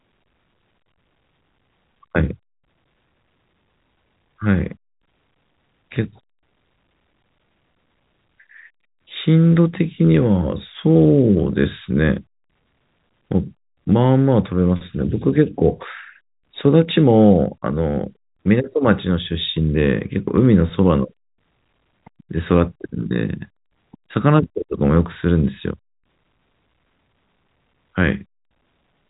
はい。はい。結構、頻度的にはそうですね。おまあまあ食べますね。僕結構、育ちも、あの、港町の出身で、結構海のそばので育ってるんで、魚釣りとかもよくするんですよ。はい。